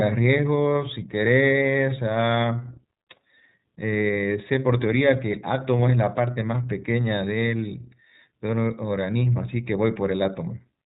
arriesgo si querés. ah, eh, sé por teoría que el átomo es la parte más pequeña del, de un organismo, así que voy por el átomo.